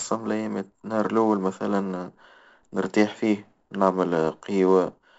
نقسم الأيام نهار الأول مثلًا مرتاح فيه نعمل قيهوة